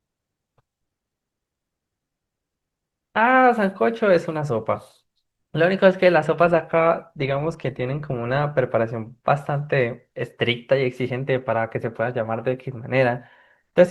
Ah, sancocho es una sopa. Lo único es que las sopas de acá, digamos que tienen como una preparación bastante estricta y exigente para que se pueda llamar de X manera. Entonces,